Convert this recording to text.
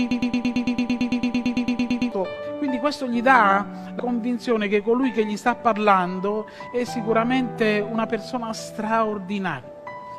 Quindi questo gli dà convinzione che colui che gli sta parlando è sicuramente una persona straordinaria.